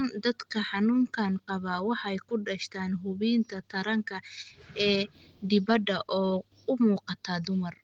dadka xanuunkan qaba waxay ku dhashaan xubinta taranka ee dibadda oo u muuqata dumar.